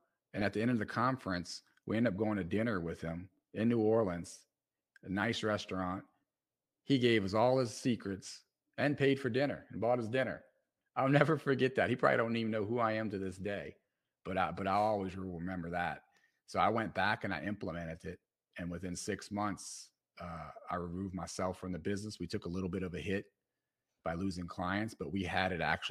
And at the end of the conference, we ended up going to dinner with him in New Orleans a nice restaurant. He gave us all his secrets and paid for dinner and bought us dinner. I'll never forget that. He probably don't even know who I am to this day, but I, but I always will remember that. So I went back and I implemented it, and within six months, uh, I removed myself from the business. We took a little bit of a hit by losing clients, but we had it actually